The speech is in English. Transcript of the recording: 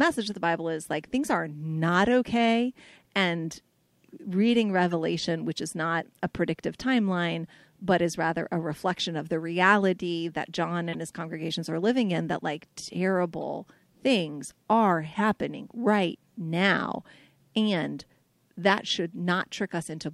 message of the Bible is like things are not okay. And reading Revelation, which is not a predictive timeline, but is rather a reflection of the reality that John and his congregations are living in, that like terrible things are happening right now. And that should not trick us into